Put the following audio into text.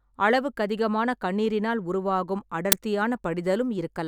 அளவுக்கதிகமான கண்ணீரினால் உருவாகும் அடர்த்தியான படிதலும் இருக்கலாம்.